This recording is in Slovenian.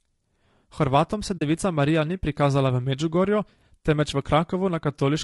Hrvatom se devica Marija ni prikazala v Medžugorju, temveč v Krakovu na katoliškem